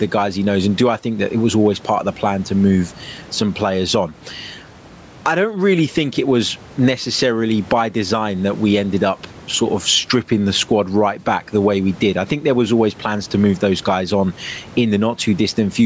the guys he knows? And do I think that it was always part of the plan to move some players on? I don't really think it was necessarily by design that we ended up sort of stripping the squad right back the way we did. I think there was always plans to move those guys on in the not too distant